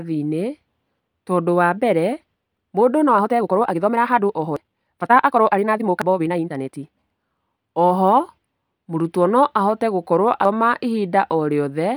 kĩrathi-inĩ, tondũ wambere, mũndũ no ahote gũkorwo agĩthomera handũ o hothe bata akorwo arĩ na thimũ kana mũtambo wĩ na itaneti. Oho, mũrutwo no ahote gũkorwo agĩthoma ihinda o rĩothe